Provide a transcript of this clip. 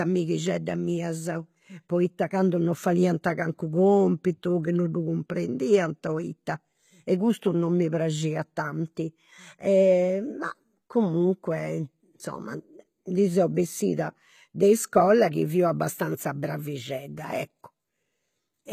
amighixeddas mias. Poita candu non fadiant calincunu compitu, chi non ddu cumprendiant o ita. E custu non mi praxiat tanti. Ma comunque, insoma, ndi seu bessida de iscola chi fiu abastanza bravixedda, eccu